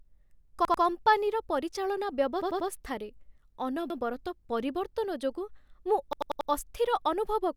କମ୍ପାନୀର ପରିଚାଳନା ବ୍ୟବସ୍ଥାରେ ଅନବରତ ପରିବର୍ତ୍ତନ ଯୋଗୁଁ ମୁଁ ଅସ୍ଥିର ଅନୁଭବ